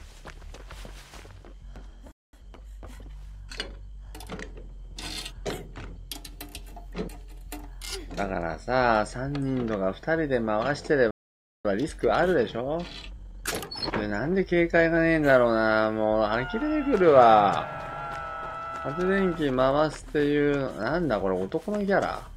だからさ、3人とか2人で回してればリスクあるでしょで、なんで警戒がねえんだろうな。もう、呆れてくるわ。発電機回すっていう、なんだこれ、男のキャラ